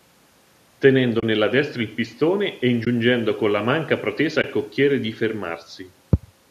Tenendo nella destra il pistone e ingiungendo colla manca protesa al cocchiere di fermarsi.